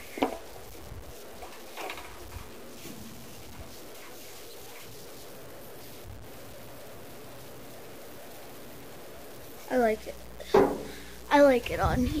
I like it. I like it on